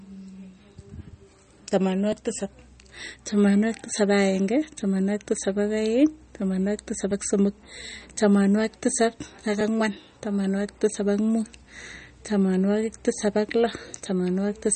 tamanwagik tisap ak agenge, tamanwaagik tisap ak aeng tamanawagik tisap ak somok. tamanwagik tisap ak angwan tamanwagik tisap ak muut tamanwagik tisap ak loo tamanwagik